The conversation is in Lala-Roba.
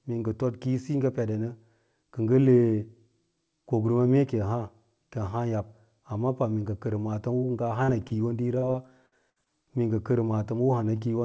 mee ngɚ tod kiisiyo ngɚ peɗe nɚ kɚ ngɚ le mee kokrims mee kiyi hàà ki yi haa yab amma pam mee ngɚ kɚr mantɚms u kɚr nga hana kiiyo diirawa, mee ngɚ kɚr maatɚma u hana kiiyowa